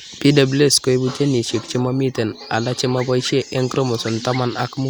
PWS koibu genesiek chemomiten ala chemoboisie eng' choromosome taman ak